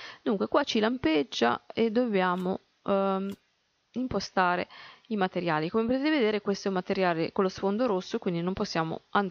Dunque, qua ci lampeggia e dobbiamo ehm, impostare i materiali. Come potete vedere questo è un materiale con lo sfondo rosso quindi non possiamo andarlo